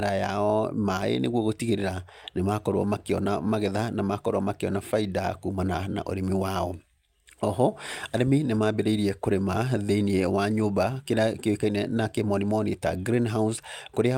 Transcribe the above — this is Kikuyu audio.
yao maĩ nĩguo gũtigĩrĩra nĩ makorwo makĩona magetha na makorwo makĩona baida kumana na ũrĩmi wao. Oho, arĩmi nĩ mambĩrĩirie kũrĩma thĩiniĩ wa nyũmba kĩrĩa kĩũkaine na kĩmonimoni ta greenhouse, kũrĩa